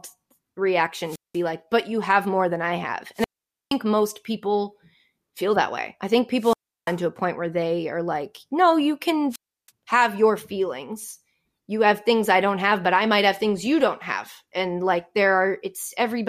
reaction like, but you have more than I have. think most people feel that way. I think people to a point where they are like, no, you can have your feelings. You have things I don't have, but I might have things you don't have. And like there are it's everybody's